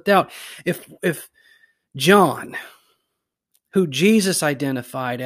doubt. If if John, who Jesus identified